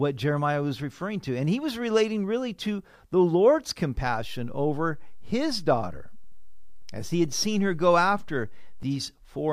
what Jeremiah was referring to. And he was relating really to the Lord's compassion over his daughter as he had seen her go after these foreign